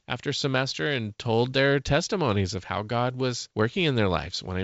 after semester and told their testimonies of how God was working in their lives. One